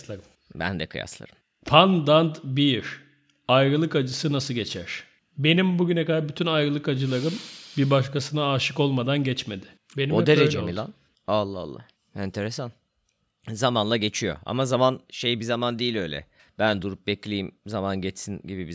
Ben de kıyaslarım. Pandant 1. Ayrılık acısı nasıl geçer? Benim bugüne kadar bütün ayrılık acılarım bir başkasına aşık olmadan geçmedi. Benim o derece mi lan? Allah Allah. Enteresan. Zamanla geçiyor. Ama zaman şey bir zaman değil öyle. Ben durup bekleyeyim zaman geçsin gibi bir